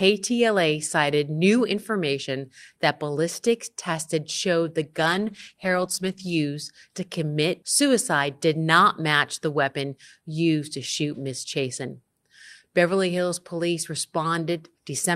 KTLA cited new information that ballistics tested showed the gun Harold Smith used to commit suicide did not match the weapon used to shoot Miss Chasen. Beverly Hills police responded December